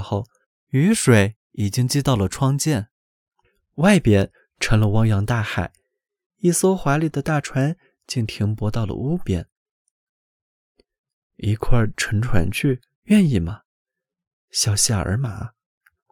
候，雨水已经积到了窗间，外边成了汪洋大海。一艘华丽的大船竟停泊到了屋边。一块沉船去，愿意吗，小西尔玛？